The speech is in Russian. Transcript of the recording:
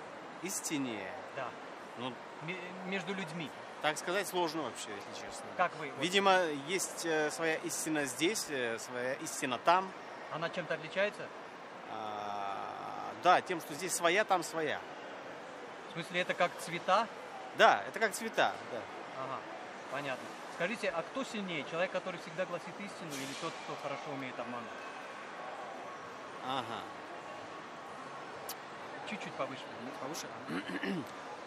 Истиннее? Да. Ну, между людьми. Так сказать сложно вообще, если честно. Как вы? Видимо, вот... есть э, своя истина здесь, э, своя истина там. Она чем-то отличается? А, да, тем, что здесь своя, там своя. В смысле, это как цвета? Да, это как цвета, да. Ага, понятно. Скажите, а кто сильнее? Человек, который всегда гласит истину или тот, кто хорошо умеет обманывать? Ага. Чуть-чуть повыше. Повыше?